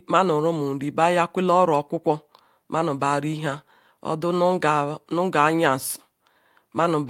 manu rumum nba, bayakwea oro okwukwo manuba riha odanuga ayasur manuba